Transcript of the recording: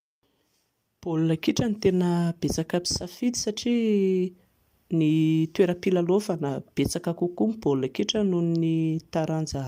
Baolina kitra no tena betsaka mpisafidy satria ny toeram-pilalaovana betsaka kokoa ny baolina kitra noho ny taranja